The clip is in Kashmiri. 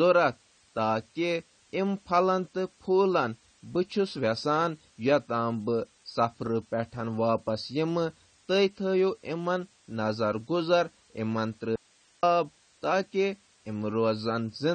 ضروٗرت۔